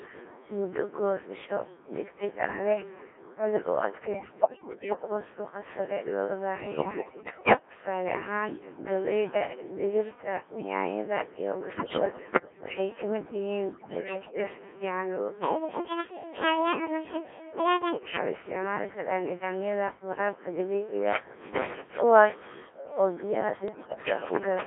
muddo goosho degdeg ah leh, cudur u adkaysta, iyo kuwo suuqa sare looga baahanyahay. Tusaale ahaan, galleyda, digirta, yaanyada, iyo basasha waxay ka mid yihiin dalagyada si fiican uga faa'iidaysan kara kaabayaal horumarsan. Dalaggan waxaa loo isticmaali karaa nidaamyada waraabka dhibicda, kuwaas oo biyaha si toos ah u